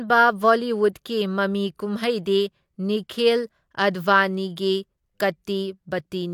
ꯕꯣꯂꯤꯋꯨꯗꯀꯤ ꯃꯃꯤ ꯀꯨꯝꯍꯩꯗꯤ ꯅꯤꯈꯤꯜ ꯑꯗꯚꯥꯅꯤꯒꯤ ꯀꯠꯇꯤ ꯕꯠꯇꯤꯅꯤ꯫